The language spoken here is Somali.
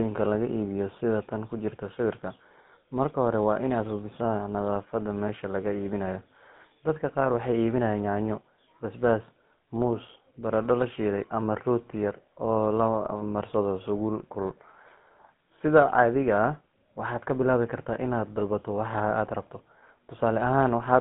laga iibiyo sida tan ku jirta sawirka, marka hore waa inaad hubisaa nadaafadda meesha laga iibinayo. Dadka qaar waxay iibinayaan yaanyo, basbaas, muus, baradho la shiilay ama rooti yar oo la marsado suugo kulul. Sida caadiga ah, waxaad ka bilaabi kartaa inaad dalbato waxa aad rabto, tusaale ahaan, waxaad